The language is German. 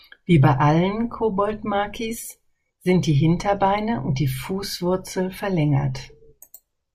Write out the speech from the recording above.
Wie bei allen Koboldmakis sind die Hinterbeine und die Fußwurzel verlängert.